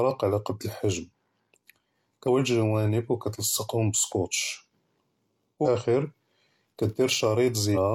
לורק עלא קד אלחג'ם, וּכתטוי לג'ואנב וּכתלצקהום בּסקוּטש, ופלאכִ'יר כתדִיר שרִיט זִינָה